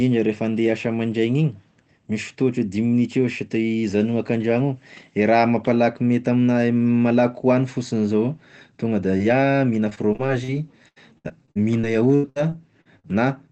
indrindra refa ande hiasa amandraigny igny, misy fotoa ohatra hoe dimy minitra eo sisa te hizanonako an-dragno ao, e raha mampalaky mety amign'ahy malaky hoagny fosiny zao, tonge de iaho mihigna fromazy, da mihigna yaourta na